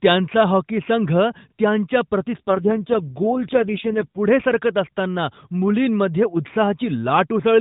त्यांचा हॉकी संघ त्यांच्या प्रतिस्पर्ध्यांच्या गोलच्या दिशेने पुढे सरकत असताना मुलींमध्ये उत्साहाची लाट उसळली.